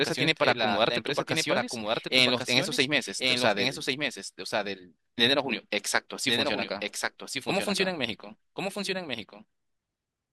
vacaciones, eh, la, la empresa tiene para acomodarte tus vacaciones en los, en esos seis meses, o sea, del de enero a junio. Exacto, así funciona acá. ¿Cómo funciona en México?